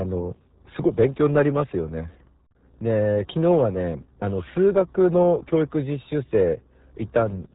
のすごい勉強になりますよね。で昨日はねあの数学の教育実習生いたん